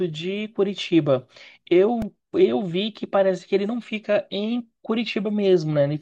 de Curitiba. Eu, eu vi que parece que ele não fica em Curitiba mesmo, né? Ele